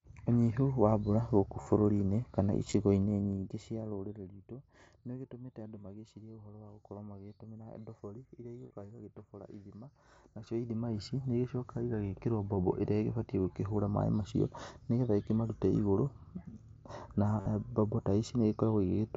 Ũnyihu wa mbura gũkũ bũrũrini kana icigoinĩ nyingĩ cia rũrĩrĩ rwĩtũ nĩgĩtũmĩte andũ magĩcirie ũhoro wa gũkorwo magĩtũmĩra ndobori iria cigĩũkaga cigatobora ithima. Nacio ithima ici nĩcigĩcokaga igagĩkĩrwo mbombo ĩrĩa ĩgĩbatie kũhũra maaĩ macio nĩgetha ĩkĩmarute igũrũ. Na mbombo ta ici nĩ igĩkoragwo igĩtũmĩra